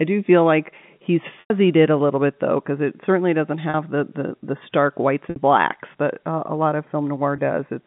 I do feel like he's fuzzied it a little bit though, because it certainly doesn't have the, the the stark whites and blacks that uh, a lot of film noir does. It's